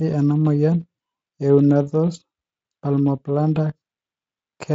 ena moyian e Unna Thost palmoplantar